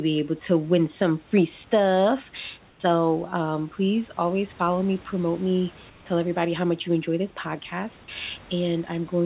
be able to win some free stuff. So um, please always follow me, promote me, tell everybody how much you enjoy this podcast. And I'm going